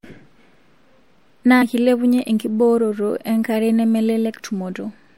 Naa kilepunye enkiborooto enkare nemelelek tumoto